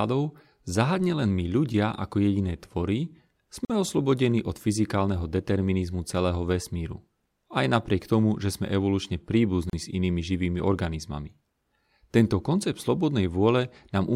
zahadne len my ľudia ako jediné tvory sme oslobodení od fyzikálneho determinizmu celého vesmíru. Aj napriek tomu, že sme evolučne príbuzní s inými živými organizmami. Tento koncept slobodnej vôle nám